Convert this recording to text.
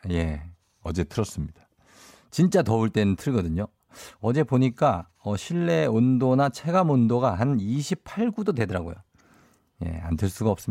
예, 어제 틀었습니다. 진짜 더울 때는 틀거든요. 어제 보니까 어, 실내 온도나 체감 온도가 한 28, 9도 되더라고요. 예, 안들 수가